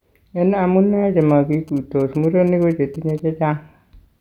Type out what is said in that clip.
En amune chemagikuitos ,murenik ko chetinye chechang